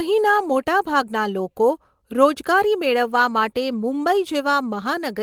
અહીંના મોટા ભાગના લોકો રોજગારી મેળવવા માટે મુંબઈ જેવા મહાનગરમાં